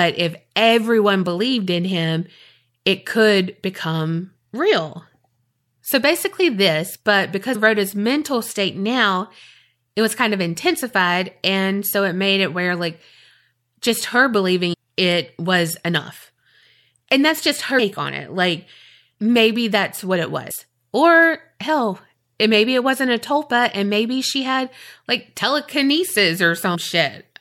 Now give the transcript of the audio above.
but if everyone believed in him, it could become real. So basically, this, but because of Rhoda's mental state now, it was kind of intensified. And so it made it where, like, just her believing it was enough. And that's just her take on it. Like, maybe that's what it was. Or hell, and maybe it wasn't a tulpa, and maybe she had like telekinesis or some shit.